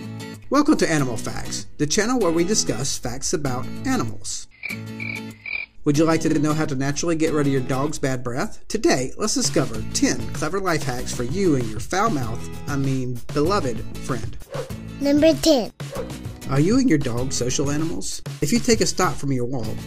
Welcome to Animal Facts, the channel where we discuss facts about animals. Would you like to know how to naturally get rid of your dog's bad breath? Today, let's discover 10 clever life hacks for you and your foul mouth, I mean, beloved friend. Number 10 are you and your dog social animals? If you take a stop from your wall,